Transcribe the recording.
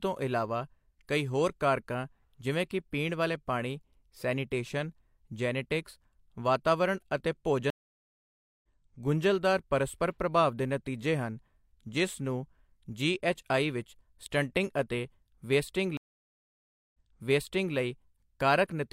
ਤੋਂ ਇਲਾਵਾ, ਕਈ ਹੋਰ ਕਾਰਕਾਂ ਜਿਵੇਂ ਕਿ ਪੀਣ ਵਾਲੇ ਪਾਣੀ, ਸੈਨੀਟੇਸ਼ਨ, ਜੈਨੇਟਿਕਸ, ਵਾਤਾਵਰਣ ਅਤੇ ਭੋਜਨ ਗੁੰਝਲਦਾਰ ਪਰਸਪਰ ਪ੍ਰਭਾਵ ਦੇ ਨਤੀਜੇ ਹਨ, ਜਿਸ ਨੂੰ ਜੀਐੱਚਆਈ ਵਿੱਚ ਸਟੰਟਿੰਗ ਅਤੇ ਵੇਸਟਿੰਗ ਲਈ ਕਾਰਕ